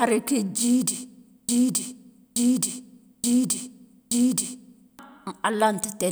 yakharé ké djidi. an lanti télé